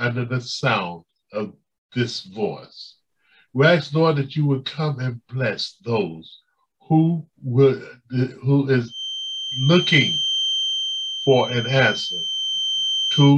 under the sound of this voice. We ask, Lord, that you would come and bless those who will, who is looking for an answer to